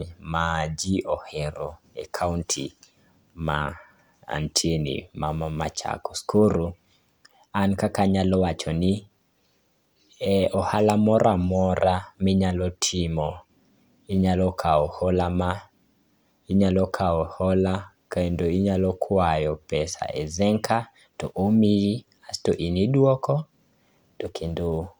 ma ji ohero e kaonti ma antieni, ma Machakos. Koro an kaka anyalo wacho ni ohala mora mora minyalo timo, inyalo kawo hola kendo inyalo kwayo pesa e Zenka to omiyi, asto in idwoko to kendo